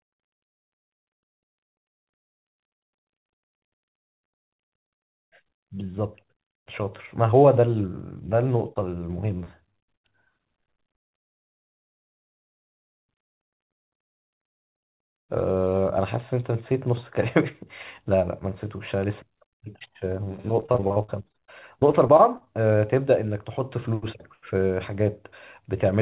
بالظبط شاطر ما هو ده ال... ده النقطة المهمة أه... أنا حاسس إن أنت نسيت نص كلامي لا لا ما نسيتوش أنا لسه ما قلتش، آه، نقطة أربعة وخمسة نقطة أربعة أه... تبدأ إنك تحط فلوسك في حاجات بتعمل